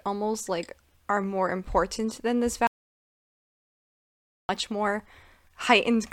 almost like are more important than this vow much more heightened